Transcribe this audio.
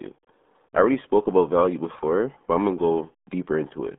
I already spoke about value before, but I'm going to go deeper into it.